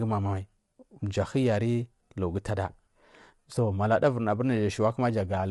mabamai mji ahu yari lagu dada so malada ivur nu aburi naja shuwa kuma ga